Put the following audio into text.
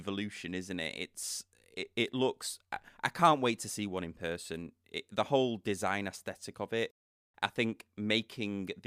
evolution isn't it it's it, it looks I, I, can't wait to see one in person it, the whole design aesthetic of it I think making